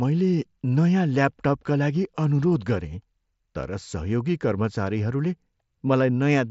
मैले नयाँ ल्यापटपका लागि अनुरोध गरेँ तर सहयोगी कर्मचारीहरूले मलाई नयाँ